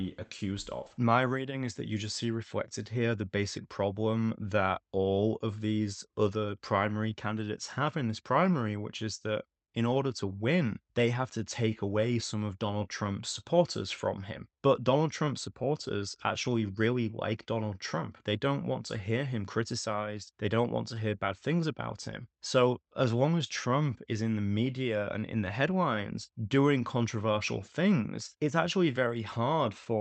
accused of. My reading is that you just see reflected here the basic problem that all of these other primary candidates have in this primary, which is that in order to win, they have to take away some of Donald Trump's supporters from him. But Donald Trump's supporters actually really like Donald Trump. They don't want to hear him criticized, they don't want to hear bad things about him. So, as long as Trump is in the media and in the headlines doing controversial things, it's actually very hard for